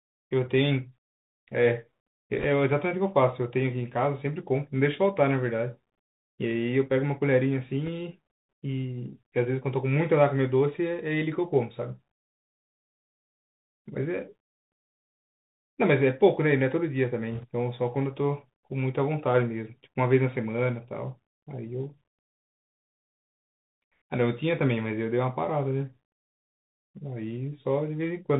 eu tenho É, é é exatamente o que eu faço. Eu tenho aqui em casa, eu sempre compro, não deixo faltar, na verdade. E aí eu pego uma colherinha assim e, e, às vezes quando eu tô com muita lá com meu doce, é, é ele que eu como, sabe? Mas é, não, mas é pouco, né? Não é todo dia também. Então só quando eu tô com muita vontade mesmo, tipo uma vez na semana, e tal. Aí eu, ah, não, eu tinha também, mas eu dei uma parada, né? Aí só de vez em quando